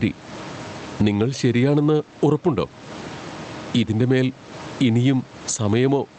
നിങ്ങൾ ശരിയാണെന്ന് ഉറപ്പുണ്ടോ? ഇതിന്റെ മേൽ ഇനിയും സമയോ